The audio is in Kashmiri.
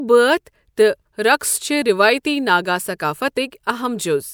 بٲتھ تہٕ رقٕص چھِ رِوٲیتی ناگا ثقافتٕکۍ اہم جُز۔